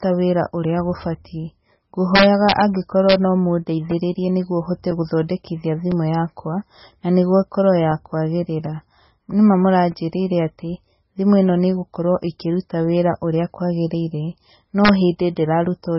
wῖra ũrĩa gũbatie, ngũhoyaga angῖkorwo no mῦndeithῖrῖrie nῖguo hote gῦthondekithia thimῦ yakwa, na nῖguo ῖkorwo ya kwagῖrῖra. Na nῖ ma nῖmῦranjῖrῖire atῖ, thimῦ ῖno nῖ ῖgῦkorwo ῖkῖruta wῖra ῦrῖa kwagῖrῖire, no hῖndῖ ndῖrarῦta